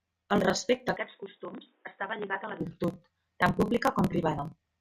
El respecte a aquests costums estava lligat a la virtut, tant pública com privada.